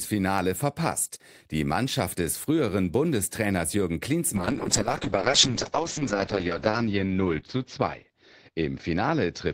Finale verpasst. Die Mannschaft des früheren Bundestrainers Jürgen Klinsmann unterlag überraschend Außenseiter Jordanien 0 zu 2. Im Finale trifft